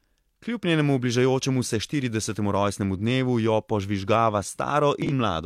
Kljub njenemu bližajočemu se štiridesetemu rojstnemu dnevu jo požvižgava staro in mlado.